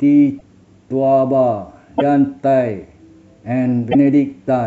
Tee Tua Ba Jean Tay and Benedict